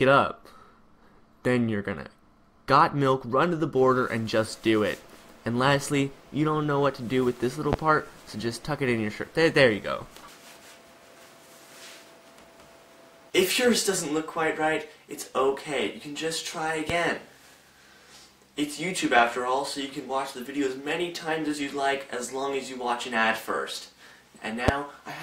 it up. Then you're gonna got milk, run to the border, and just do it. And lastly, you don't know what to do with this little part, so just tuck it in your shirt. There, there you go. If yours doesn't look quite right, it's okay. You can just try again. It's YouTube after all, so you can watch the video as many times as you would like as long as you watch an ad first. And now, I have